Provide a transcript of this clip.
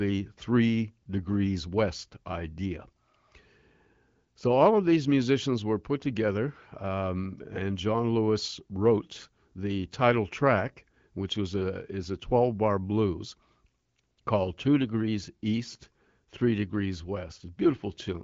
the three degrees west idea. So all of these musicians were put together, um, and John Lewis wrote the title track, which was a is a 12-bar blues called Two Degrees East, Three Degrees West. It's a beautiful tune.